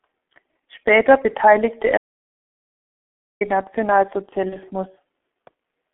Später beteiligte er den Nationalsozialismus.